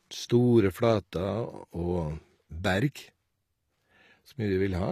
Store flater og berg så mye du vil ha.